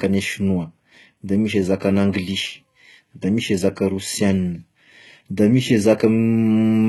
zakagne sonoa, da misy e zakagn'anglisy, da misy e zaka rosiagna, da misy e zaka m